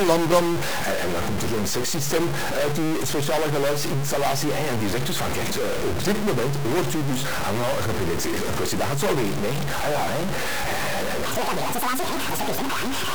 lambram en, en dan komt er zo'n sexy stem uit die speciale geluidsinstallatie en, die zegt dus van kijk, op dit moment wordt u dus anal gepenetreerd. Een kwestie dat je het zou weten. Hè. Ah ja, hè. En, natuurlijk, ja, die geluidsinstallatie, hè, dat is verplicht. Hè. Ah, ja, hè.